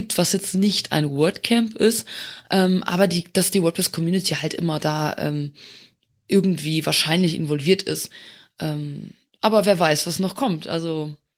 was jetzt nicht ein WordCamp ist, ähm, aber die, dass die WordPress-Community halt immer da ähm, irgendwie wahrscheinlich involviert ist. Ähm, aber wer weiß, was noch kommt. Also